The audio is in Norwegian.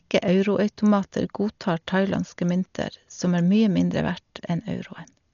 rekke euro-automater godtar thailandske mynter , som er mye mindre verdt enn euroen.